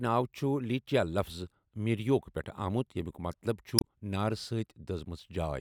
ناو چھُ لیپچا لفٕط میر یوک پٮ۪ٹھٕ آمُت ییٚیمیُک مطلب چھُ 'نارٕ سۭتۍ دٔزمٕژ جاے'۔